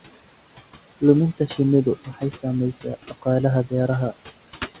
Luminta shinnidu waxay saamaysaa dhaqaalaha beeraha.